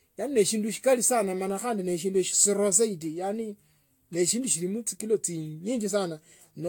yaani neshindu shikali sana mala neshindu shisiro zaidi yaani neshindu shiline chikilo chinyingi sana